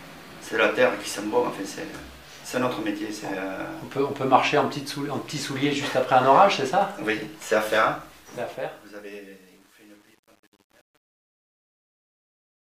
c'est la terre qui s'embaume, enfin c'est. C'est notre métier. c'est. Euh, on, peut, on peut marcher en, petite en petit soulier juste après un orage, c'est ça Oui, c'est à faire. C'est à faire. Vous, avez, il vous fait une pluie de 30 mm, vous partez en, tennis